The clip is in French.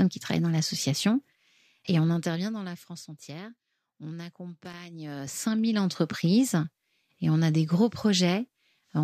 qui travaillent dans l'association et on intervient dans la France entière. On accompagne 5000 euh, entreprises et on a des gros projets. On